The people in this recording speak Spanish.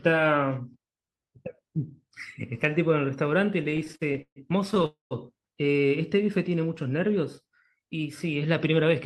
está, está el tipo en el restaurante y le dice, mozo, eh, este bife tiene muchos nervios. Y sí, es la primera vez que